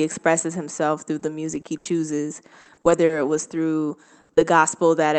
expresses himself through the music he chooses, whether it was through the gospel that